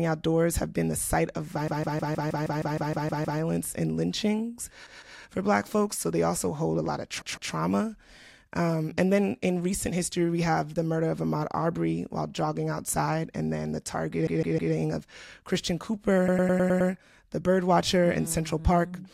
the outdoors have been the site of violence and lynchings for black folks, so they also hold a lot of trauma. Um, and then in recent history, we have the murder of Ahmaud Arbery while jogging outside, and then the targeting of Christian Cooper, the birdwatcher in Central mm-hmm. Park.